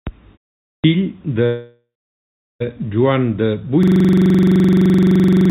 Fill de Joan de